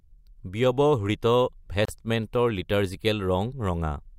ব্যৱহৃত ভেষ্টমেণ্টৰ লিটাৰ্জিকেল ৰং ৰঙা।